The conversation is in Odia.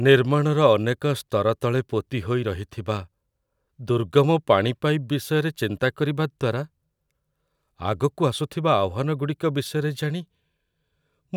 ନିର୍ମାଣର ଅନେକ ସ୍ତର ତଳେ ପୋତି ହୋଇ ରହିଥିବା ଦୁର୍ଗମ ପାଣି ପାଇପ୍ ବିଷୟରେ ଚିନ୍ତା କରିବା ଦ୍ୱାରା, ଆଗକୁ ଆସୁଥିବା ଆହ୍ୱାନଗୁଡ଼ିକ ବିଷୟରେ ଜାଣି